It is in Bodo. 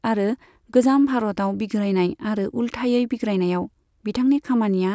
आरो गोजाम भारतआव बिग्रायनाय आरो उलथायै बिग्रायनायाव बिथांनि खामानिया